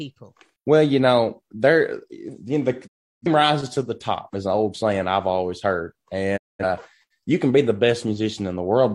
people well, you know, there, you know, the, rises to the top is an old saying I've always heard. And, uh, you can be the best musician in the world,